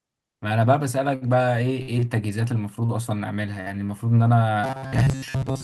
ما أنا بقى بسألك بقى إيه إيه التجهيزات اللي المفروض أصلا نعملها يعني المفروض إن أنا أجهز الشنطة إزاي